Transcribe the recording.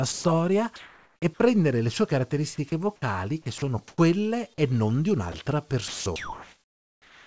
storia e prendere le sue caratteristiche vocali che sono quelle e non di un'altra persona.